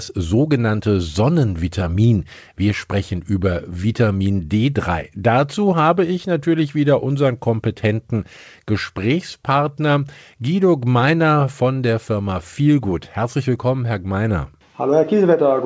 sogenannte Sonnenvitamin. Wir sprechen über Vitamin D3. Dazu habe ich natürlich wieder unseren kompetenten Gesprächspartner Guido Gmeiner von der Firma Feelgood. Herzlich willkommen, Herr Gmeiner. Hallo, Herr Kiesewetter,